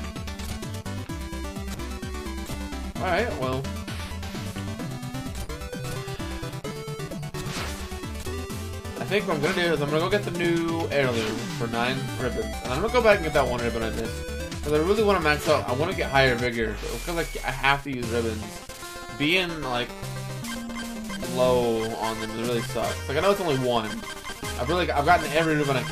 Alright, well... think what I'm gonna do is I'm gonna go get the new heirloom for nine ribbons. And I'm gonna go back and get that one ribbon I missed. Because I really want to max out. I want to get higher vigor. Because like, I have to use ribbons. Being, like, low on them really sucks. Like, I know it's only one. I've really, I've gotten every ribbon I